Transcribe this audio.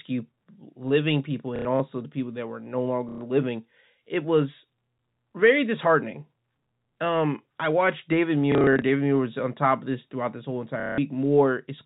living people and also the people that were no longer living it was very disheartening um i watched david muir david muir was on top of this throughout this whole entire week more